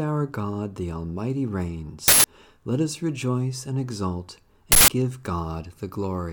our God, the Almighty, reigns. Let us rejoice and exult, and give God the glory.